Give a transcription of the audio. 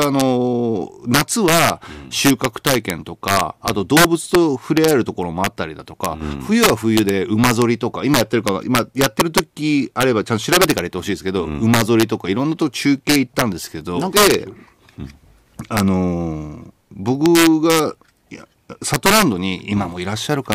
ゃあのー夏は収穫体験とかあと動物と触れ合えるところもあったりだとか、冬は冬で馬ぞりとか今やってるか今やってる時あればちゃんと調べてから言ってほしいですけど、馬ぞりとかいろんなとこ中継行ったんですけどで、あのー僕がサトランドに今もいらっしゃるか